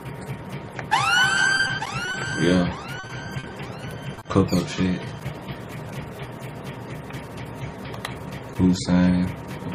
yeah, cook up shit. Hussein,